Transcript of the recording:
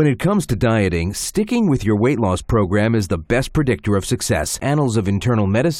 it comes to dieting, sticking with your weight loss program is the best predictor of success. Annals of Internal Medicine